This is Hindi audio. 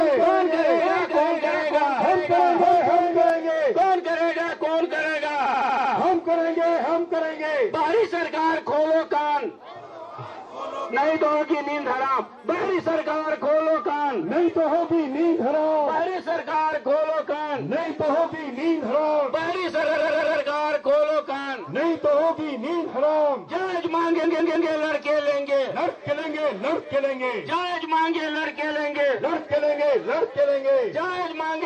हम करेंगे कौन करेगा कौन करेगा हम करेंगे हम करेंगे कौन करेगा कौन करेगा हम करेंगे हम करेंगे बाहरी सरकार खोलो कान नहीं तो होगी नींद हराम बहरी सरकार खोलो कान नहीं तो होगी नींद हराम बहरी सरकार खोलो कान नहीं तो होगी नींद हराम बहरी सरकार खोलो कान नहीं तो होगी नींद हराम जायज मांगे लड़के लेंगे लड़के लेंगे लड़के लेंगे जायज मांगे लड़के लेंगे लड़के लेंगे लड़के लेंगे जायज मांगे